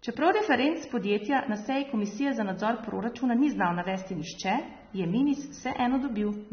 Čeprav referenc podjetja na seji komisije za nadzor proračuna ni znal navesti nihče, je Minis vseeno dobil